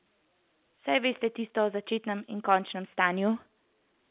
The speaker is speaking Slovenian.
Saj veste tisto o začetnem in končnem stanju.